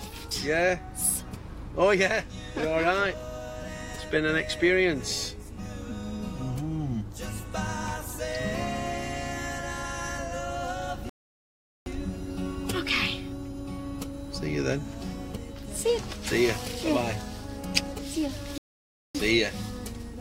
lift. Yeah. Oh yeah. You're all right. It's been an experience. Mm-hmm. Okay. See you then. See ya. See ya. Bye bye. See ya. See ya.